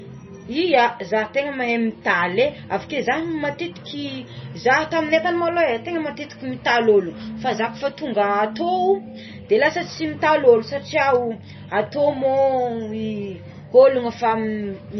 Ia za tegna mahay mitaly é avekéo za matetiky za tamignay tagny maloha é tegna matetika mitaly olo fa zah ko fa tonga ato de lasa tsy mitaly olo satria ao atao mo mi- ologno fa mi-